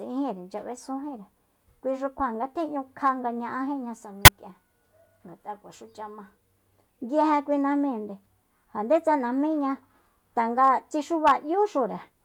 tsi'ínjíre inchya b'esunjíre kui xu kjua nga tjeñu kja nga ña'ajíña sa mik'ien ngat'a kuaxucha ma nguije kui najmínde ja ndetsa najmíña tanga tsixuba'yuxure